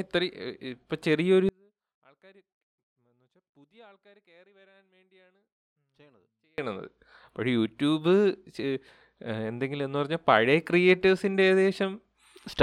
ഇത്ര ഇപ്പൊ ചെറിയൊരു ചെയ്യണത് അപ്പോൾ യൂട്യൂബ് എന്തെങ്കിലും എന്ന് പറഞ്ഞാൽ പഴയ ക്രിയേറ്റേഴ്സിന്റെ ഏകദേശം